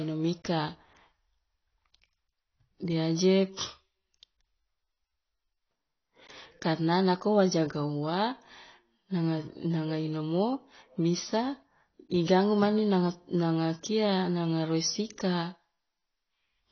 inom ika, de aje karena nako wa jaga ua nanga nanga inomo bisa i ganggu mane nanga nanga kia nanga roese ika.